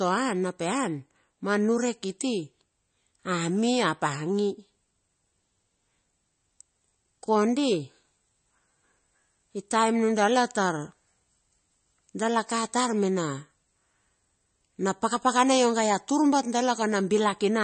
toan ap ean ma niurek kiti. ami ap angi. Kondi i taem a nudala taur dala katar mena pakapakana iongai ia tur bat dala kan na bilakina